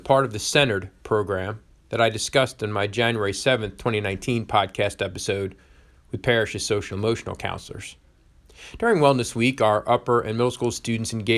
part of the Centered program that I discussed in my January 7th, 2019 podcast episode with Parish's social emotional counselors. During Wellness Week, our upper and middle school students